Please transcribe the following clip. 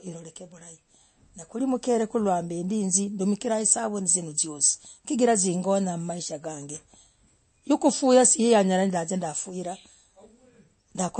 hiroleke vulai hili. mkere kwambendi nzii tumikiria hisabuni ziyoosii hing'onyaa mmaisha ngange, hikufua sinyalah. nazinefulia dah!